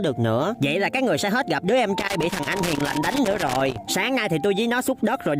được nữa Vậy là các người sẽ hết gặp đứa em trai bị thằng anh hiền lành đánh nữa rồi Sáng nay thì tôi với nó xúc đất rồi